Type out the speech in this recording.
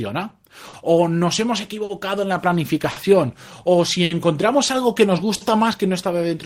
funciona. O nos hemos equivocado en la planificación. O si encontramos algo que nos gusta más que no estaba dentro